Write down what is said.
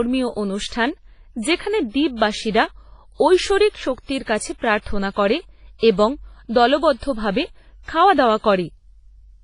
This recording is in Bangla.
ধর্মীয় অনুষ্ঠান যেখানে দ্বীপবাসীরা ঐশ্বরিক শক্তির কাছে প্রার্থনা করে এবং দলবদ্ধভাবে খাওয়াদাওয়া করে।